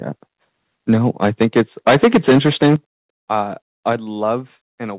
yeah, No, I think it's I think it's interesting. Uh, I'd love in a